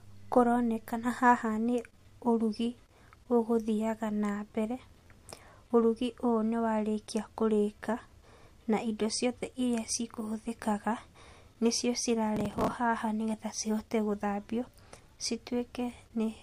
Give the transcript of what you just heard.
Kũronekana haha nĩ ũrugi ũgũthiaga nambere, ũrugi ũũ nĩ warĩkia kũrĩka na indo ciothe iria cikũhũthĩkaga nĩcio cirarehwo haha nĩgetha cihote gũthambio, cituĩke nĩ